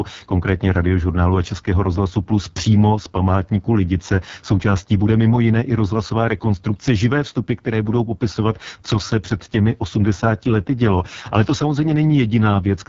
konkrétně radiožurnálu a Českého rozhlasu plus přímo z památníku Lidice. Součástí bude mimo jiné i rozhlasová rekonstrukce, živé vstupy, které budou popisovat, co se před těmi 80 lety dělo. Ale to samozřejmě není jediná věc,